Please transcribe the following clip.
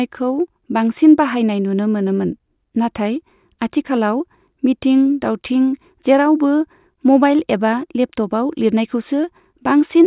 लिरनायखौ बांसिन बाहायनाय नुनो मोनोमोन, नाथाय आथिखालाव मिथिं दावथिं जेरावबो मबाइल एबा लेपटपआव लिरनायखौसो बांसिन